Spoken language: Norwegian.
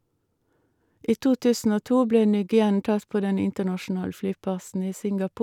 I 2002 ble Nguyen tatt på den internasjonale flyplassen i Singapore